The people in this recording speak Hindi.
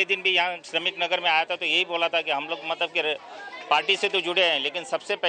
दिन भी यहाँ श्रमिक नगर में आया था तो यही बोला था कि हम लोग मतलब कि पार्टी से तो जुड़े हैं लेकिन सबसे